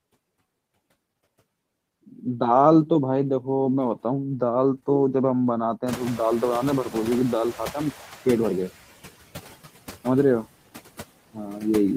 दाल तो भाई देखो मैं बताऊँ दाल तो जब हम बनाते हैं तो दाल तो बनाते हैं भरपूर क्योंकि दाल खाते हैं हम पेट भर के समझ रहे हो हाँ यही